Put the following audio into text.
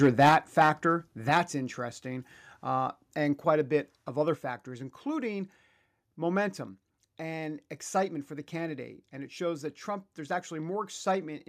that factor. That's interesting. Uh, and quite a bit of other factors, including momentum and excitement for the candidate. And it shows that Trump, there's actually more excitement